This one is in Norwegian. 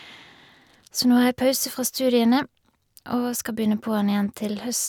Så nå har jeg pause fra studiene, og skal begynne på den igjen til høsten.